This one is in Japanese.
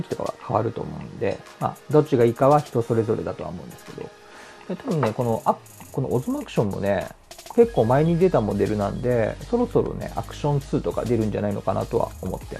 気とかは変わると思うんで、まあ、どっちがいいかは人それぞれだとは思うんですけど、で多分ね、このアこのオズアクションもね、結構前に出たモデルなんでそろそろねアクション2とか出るんじゃないのかなとは思って